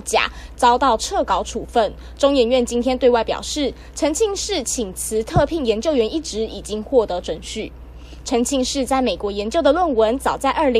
假，遭到撤稿处分。中研院今天对外表示，陈庆世请辞特聘研究员一职已经获得准许。陈庆世在美国研究的论文，早在